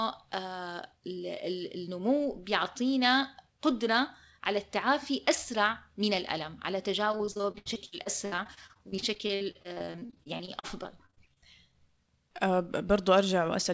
آه النمو بيعطينا قدره على التعافي اسرع من الالم على تجاوزه بشكل اسرع وبشكل آه يعني افضل أه، برضو أرجع وأسألك نفس